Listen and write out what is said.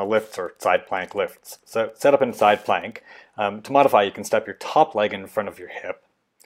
lifts or side plank lifts. So set up in side plank. Um, to modify, you can step your top leg in front of your hip,